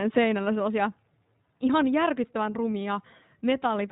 seinällä sellaisia ihan järkyttävän rumia metallibändejä